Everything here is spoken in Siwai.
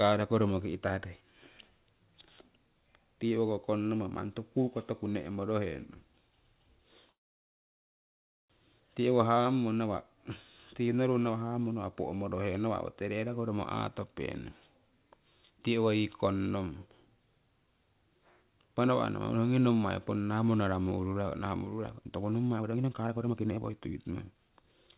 Karako rommoki iitarie tii owo konnomo manni kuuko toku neh'morohenong, tii owo hamumo nawa' tii noruno hamumo nawa' po'morohenong nawa' owo tareirako romo aatopenong tii owo kongnomo impah nawa' namamong ongi nommai ponna monoramo ururako nahamo ururako ong tokuu nommai oworii ongii nong karako romoki nong ne'woi tuitummong.